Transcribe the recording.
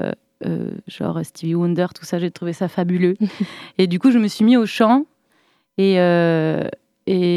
genre Stevie Wonder, tout ça, j'ai trouvé ça fabuleux. et du coup, je me suis mis au chant. Et, et